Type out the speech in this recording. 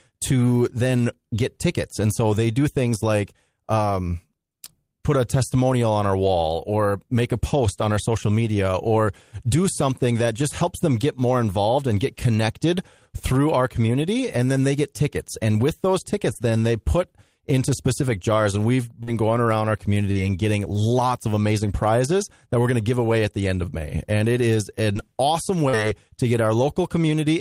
to then get tickets. And so they do things like, um, put a testimonial on our wall or make a post on our social media or do something that just helps them get more involved and get connected through our community and then they get tickets and with those tickets then they put into specific jars. And we've been going around our community and getting lots of amazing prizes that we're going to give away at the end of May. And it is an awesome way to get our local community